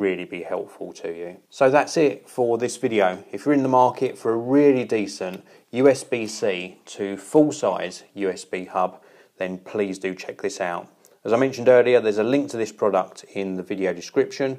really be helpful to you. So that's it for this video. If you're in the market for a really decent USB-C to full-size USB hub, then please do check this out. As I mentioned earlier, there's a link to this product in the video description.